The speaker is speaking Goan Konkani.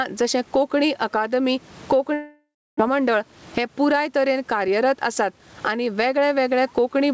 जशें कोंकणी अकादमी कोंकणी मंडळ हे पुराय तरेन कार्यरत आसात आनी वेगळें वेगळें कोंकणी